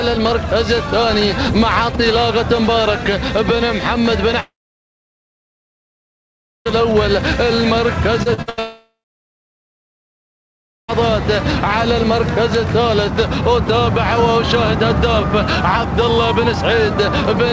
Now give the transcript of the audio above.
المركز الثاني مع طلاقة مبارك بن محمد بن الأول المركز الثالث اللحظات على المركز الثالث وتابع وشاهد هداف عبد الله بن سعيد بن